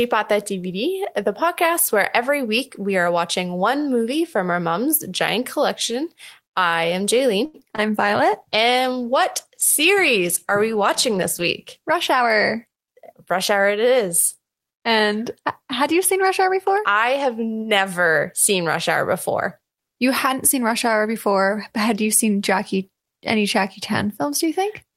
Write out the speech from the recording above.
Bought That DVD, the podcast where every week we are watching one movie from our mom's giant collection. I am Jaylene. I'm Violet. And what series are we watching this week? Rush Hour. Rush Hour it is. And uh, had you seen Rush Hour before? I have never seen Rush Hour before. You hadn't seen Rush Hour before, but had you seen Jackie any Jackie Chan films, do you think?